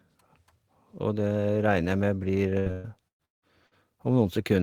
Og det regner jeg med blir om noen sekunder,